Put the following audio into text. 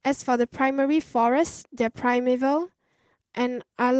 as for the primary forest they're primeval and are